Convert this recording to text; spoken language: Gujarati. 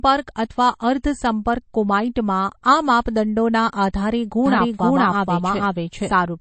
સંપર્ક અથવા અર્ધ સંપર્ક કુમાઈટમાં, આ માપદંડોના આધારે ગુણ આપવામાં આવે છે, સારું